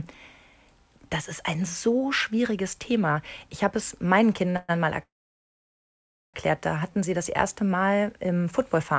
das ist ein so schwieriges Thema. Ich habe es meinen Kindern mal erklärt. Da hatten sie das erste Mal im Footballverein